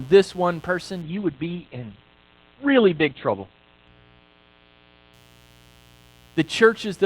this one person, you would be in really big trouble. The churches that